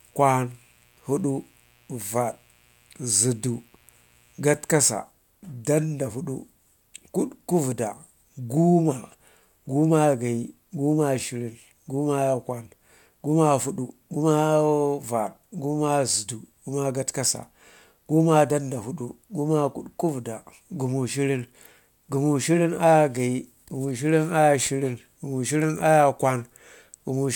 kwan, fudu, vad, zudu, gatkasa daudafudu, kutkuvida, guma, guma ayowo gayi, guma ayawo shirin, guma ayawo kwan, guma ayawo fudu, guma ayawo vad, guma ayawo zudu, guma ayawo katkasa, guma ayawo kutkuvuda, gumu shirin, gumu shirin ayawo gayi, gumu shirin ayawo shirin, gumu shirin ayawo kwan, gumu